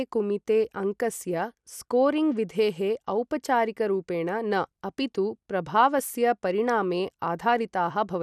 कुमिते, अङ्कस्य स्कोरिङ्ग् विधेः औपचारिकरूपेण न, अपि तु प्रभावस्य परिणामे आधारिताः